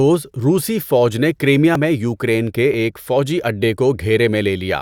روز، روسی فوج نے کرائمیا میں یوکرین کے ایک فوجی اڈے کو گھیرے میں لے لیا۔